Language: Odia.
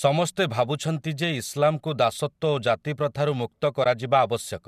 ସମସ୍ତେ ଭାବୁଛନ୍ତି ଯେ ଇସଲାମକୁ ଦାସତ୍ୱ ଓ ଜାତିପ୍ରଥାରୁ ମୁକ୍ତ କରାଯିବା ଆବଶ୍ୟକ ।